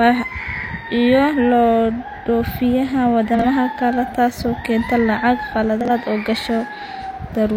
iyo lodfiyaha tas oo kenta qaladad